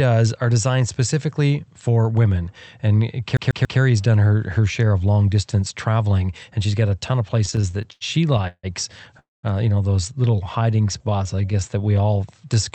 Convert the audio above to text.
does are designed specifically for women. And Carrie's done her, her share of long distance traveling, and she's got a ton of places that she likes, uh, you know, those little hiding spots, I guess, that we all